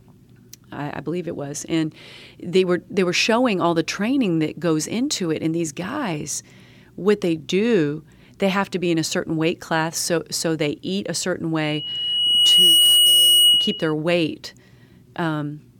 I, I, believe it was, and they were they were showing all the training that goes into it. And these guys, what they do, they have to be in a certain weight class, so so they eat a certain way to stay keep their weight, um,